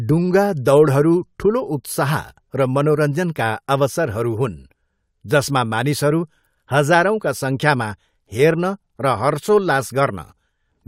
डुङ्गा दौडहरू ठुलो उत्साह र मनोरञ्जनका अवसरहरू हुन् जसमा मानिसहरू हजारौँका सङ्ख्यामा हेर्न र हर्षोल्लास गर्न